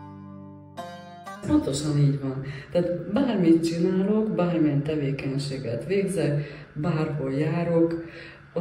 Pontosan így van. Tehát bármit csinálok, bármilyen tevékenységet végzek, bárhol járok,